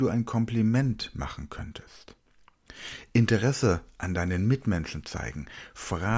du ein Kompliment machen könntest. Interesse an deinen Mitmenschen zeigen, Fragen